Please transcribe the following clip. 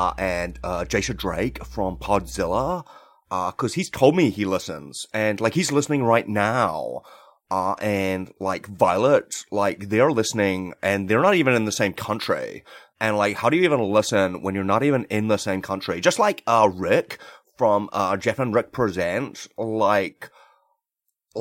and uh, Jasha Drake from Podzilla, because uh, he's told me he listens, and like he's listening right now. Uh, and like Violet, like they're listening and they're not even in the same country. And like, how do you even listen when you're not even in the same country? Just like, uh, Rick from, uh, Jeff and Rick Present, like,